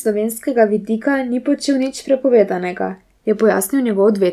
slovenskega vidika ni počel nič prepovedanega, je pojasnil njegov